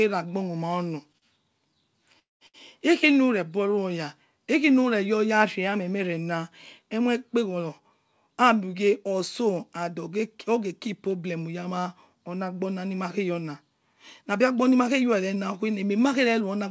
ogerabor muma uno ikhi nure borrow oya ikhi nureyor oya riemeh meh rena emoi ikpegoro ami ugie otso and ogeki oge ki pro biem yama ona agbona ni mak he your na nabi agboni makhe yor erena kuene ememakhereru